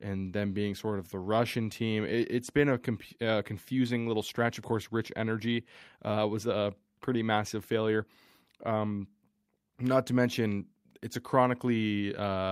and them being sort of the Russian team, it, has been a comp- uh, confusing little stretch. Of course, Rich Energy uh, was a pretty massive failure. Um, not to mention it's a chronically uh,